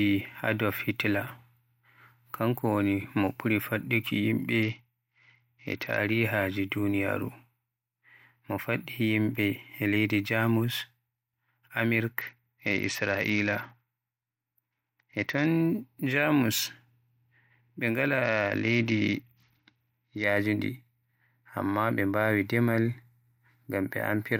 Adolph Hitler kanki woni mo ɓuri faɗɗuki yimɓe e tarihaaji duniyaaru. Mo faɗɗi yimɓe e leyde Jamus, Amirk, e Isra'ila. E ton Jamus ɓe ngala leydi yajundi Amma ɓe mbawi demal ngam ɓe amfira